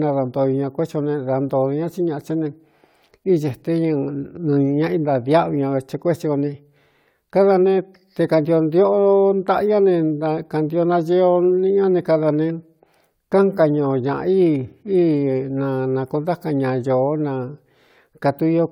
inadantoo o ña kuétsi o ne dantōo o ña tsíin ñaꞌa tsán ne í sēte ña nɨ ñaꞌa ntadiáꞌva ña the kuétsi o ne káda ne te kāntio ntiꞌo ntaꞌa ñá ne kāntio nañeo n ña ne kada ne káan ka ño ñāꞌa i íi na nākontákan ña ñōó na kātu io